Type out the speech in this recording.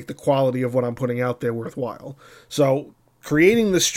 the quality of what I'm putting out there worthwhile. So creating the